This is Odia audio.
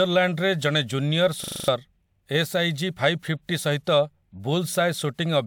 ସ୍ୱିଜରଲାଣ୍ଡରେ ଜଣେ ଜୁନିୟର୍ ସୁଟର୍ ଏସ୍ଆଇଜି ଫାଇଭ୍‌ଫିଫ୍ଟି ସହିତ ବୁଲ୍ସ୍ଆଏ ସୁଟିଂ